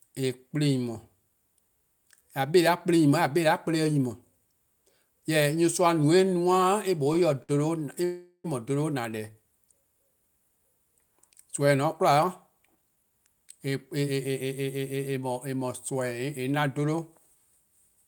:nyni, jorwor: :ka nyorsoa no-a eh no-a eh mlor eh :mor dholo-' :na deh 'o. Nimi :eh :ne-a 'de kwla eh no-a nimi :eh na-a dholo-',